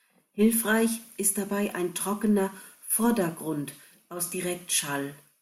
Hilfreich ist dabei ein trockener „Vordergrund“ aus Direktschall.